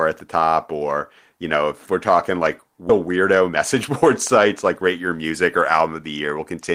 at the top, or you know, if we're talking like the weirdo message board sites like Rate Your Music or Album of the Year will continue